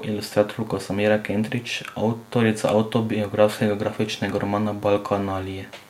ilustratorka Samira Kentrić, avtorica avtobiografskega grafičnega romana Balkanalije.